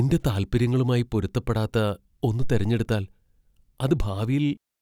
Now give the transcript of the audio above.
നിന്റെ താൽപ്പര്യങ്ങളുമായി പൊരുത്തപ്പെടാത്ത ഒന്ന് തിരഞ്ഞെടുത്താൽ അത് ഭാവിയിൽ